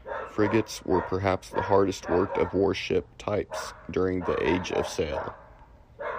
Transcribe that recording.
Frigates were perhaps the hardest-worked of warship types during the Age of Sail.